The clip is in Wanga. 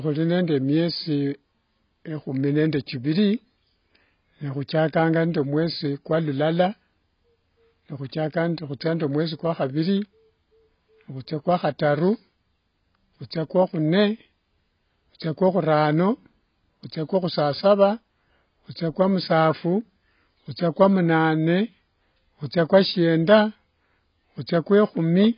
khuli nende nemiesi ekhumi nende thiviri nehuchakanga nende mwesi kuolulala, nhutsia kwa khaviri, huthia kwakhutaru, khuthia kwakhutaru, khuthia kwakhune, khuthia kwa khurano, khuthia kwakhusasava, khuthia kwa musafu, khuthia kwa munane, khuthia kwashienda, khuthia kwa ekhumi,